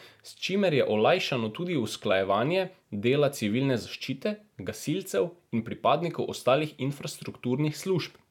s čimer je olajšano tudi usklajevanje dela civilne zaščite, gasilcev in pripadnikov ostalih infrastrukturnih služb.